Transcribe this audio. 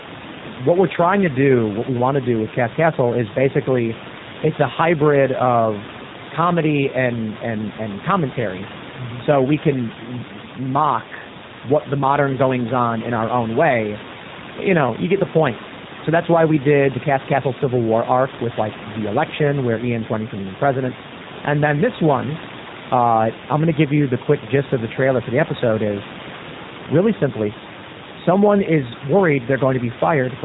what we're trying to do, what we want to do with Cast Castle, is basically it's a hybrid of comedy and and and commentary. Mm-hmm. So we can mock what the modern goings on in our own way. You know, you get the point. So that's why we did the Cast Castle Civil War arc with like the election where Ian's running for Union president. And then this one, uh, I'm going to give you the quick gist of the trailer for the episode is really simply someone is worried they're going to be fired